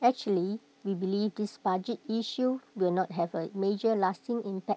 actually we believe this budget issue will not have A major lasting impact